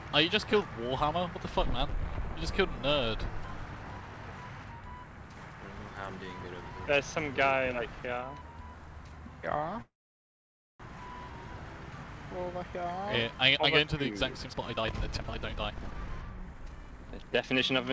Oh, you just killed Warhammer? What the fuck, man? You just killed a nerd. There's some guy like here. Yeah. Over here. Yeah, I, I go into the exact same spot I died and attempt I don't die. The definition of